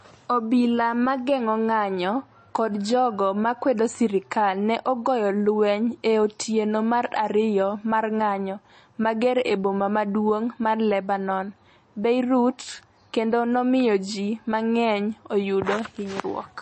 Obila mageng'o ng'anjo kod jogo makwedo sirkal ne ogoyo lweny e otieno mar ariyo mar ng'anjo mager e boma maduong' mar Lebanon, Beirut, kendo nomiyo ji mang'eny oyudo hinyruok.